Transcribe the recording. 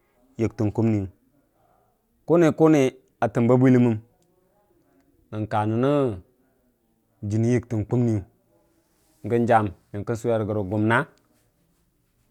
yiktən kum kum kum a təmba bwilənən ka nənnə jənni yiktən kigən jam nyəng kən suwe rəgən jən gumna